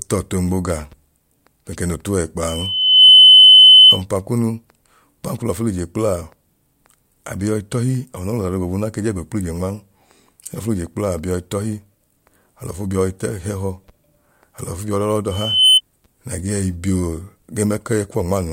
Otọọ too nmo gaa bẹn ke noo tuwọ ẹkpaan, ọmpa kunu ubanki lọfu l'ije kplaa abi yọi tọhi awọ noogbọbu ake jẹ go kpl'ije nman elọfu l'ije kplaa abi yọi tọhi alọfu bi yọi tẹ hẹhọ alọfu biyọọ lọ lọdọha na ge yẹi bio gee mẹ kẹyi kuwọ nmaanu